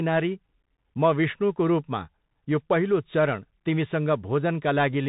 नारी, म, विष्णुको रूपमा, यो पहिलो चरण तिमीसँग भोजनका लागि